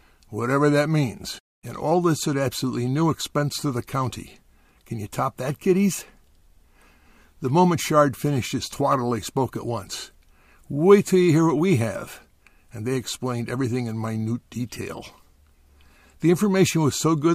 whatever that means. And all this at absolutely no expense to the county. Can you top that, kiddies? The moment Shard finished his twaddle, he spoke at once. Wait till you hear what we have and they explained everything in minute detail. The information was so good